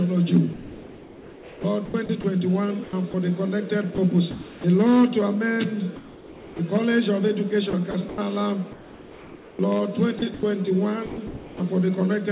OJU. Law 2021 and for the connected purposes. A law to amend the College of Education, Kasna Alam, Law 2021 and for the connected